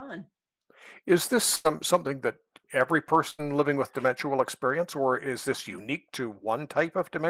on. Is this um, something that every person living with dementia will experience, or is this unique to one type of